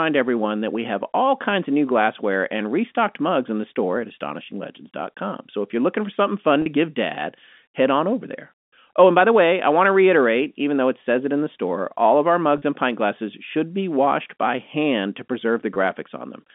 everyone that we have all kinds of new glassware and restocked mugs in the store at astonishinglegends.com. So if you're looking for something fun to give dad, head on over there. Oh, and by the way, I want to reiterate, even though it says it in the store, all of our mugs and pint glasses should be washed by hand to preserve the graphics on them.